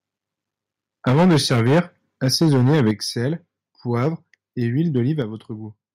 Avant de servir, assaisonner avec sel, poivre et huile d’olive à votre goût